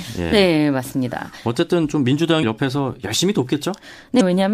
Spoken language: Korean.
예. 네, 맞습니다. 어쨌든 좀 민주당이 옆에서 열심히 돕겠죠? 왜냐하면